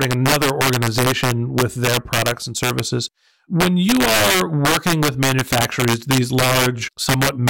another organization with their products and services. When you are working with manufacturers, these large, somewhat